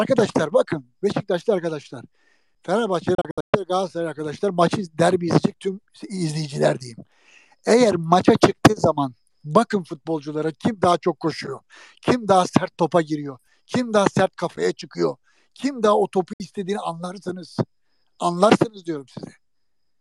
Arkadaşlar bakın Beşiktaşlı arkadaşlar Fenerbahçeli arkadaşlar, Galatasaray arkadaşlar maçı derbi izleyecek tüm izleyiciler diyeyim. Eğer maça çıktığı zaman bakın futbolculara kim daha çok koşuyor, kim daha sert topa giriyor, kim daha sert kafaya çıkıyor, kim daha o topu istediğini anlarsınız. Anlarsınız diyorum size.